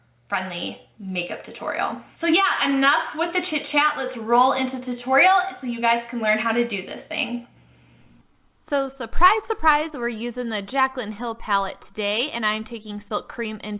friendly makeup tutorial. So yeah, enough with the chit chat. Let's roll into tutorial so you guys can learn how to do this thing. So surprise, surprise, we're using the Jaclyn Hill palette today and I'm taking Silk Cream and